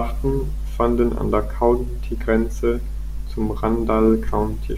Schlachten fanden an der Countygrenze zum Randall County